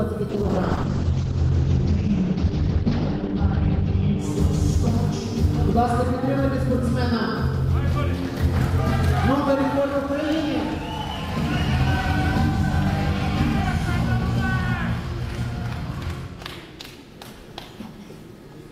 кг. Будь ласка, підтримайте спортсмена.